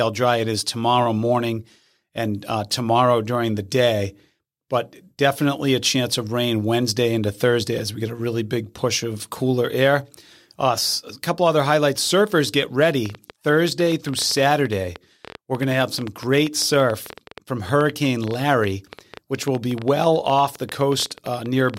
how dry it is tomorrow morning and uh, tomorrow during the day but definitely a chance of rain Wednesday into Thursday as we get a really big push of cooler air. Uh, a couple other highlights surfers get ready Thursday through Saturday. We're going to have some great surf from Hurricane Larry, which will be well off the coast uh, near